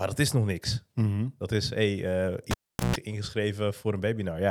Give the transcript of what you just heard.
dat is nog niks. Mhm. Dat is, hey, eh, iemand zich ingeschreven voor een webinar,